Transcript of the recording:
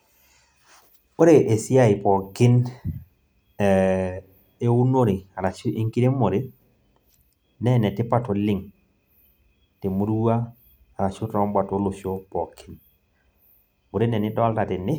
Ore esiai pookin eunore arashu enkiremore, ne enetipat oleng, temurua, arashu tobat olosho pookin. Ore enaa enidolta tene,